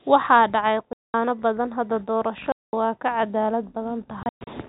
Waxaa dhacay khiyaano badan. Hadda doorashadu waa ka cadaalad badan tahay.